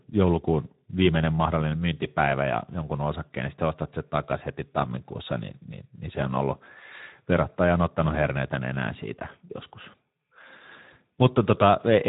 joulukuun viimeinen mahdollinen myyntipäivä ja jonkun osakkeen, niin sitten ostat sen takaisin heti tammikuussa, niin, niin, niin se on ollut, verottaja on ottanut herneitä enää siitä joskus mutta tota,